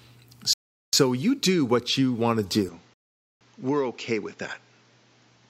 So you do what you want to do. We're okay with that.